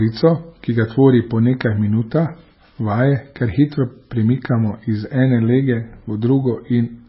polico, ki ga tvori, po nekaj minutah vaje kar hitro premikamo iz ene lege v drugo in